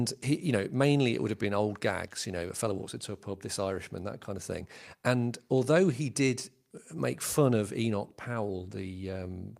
he, you know, mainly it would have been old gags. You know, a fellow walks into a pub, this Irishman, that kind of thing. And although he did make fun of Enoch Powell, the um,